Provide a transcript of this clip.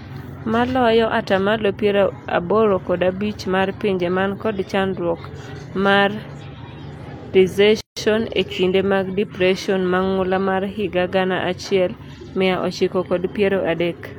Maloyo ataa malo piero aboro kod abich mar pinje man kod chandruok mar recession e kinde mar depression mang'ula mar higa gana achiel, mia ochiko kod piero adek.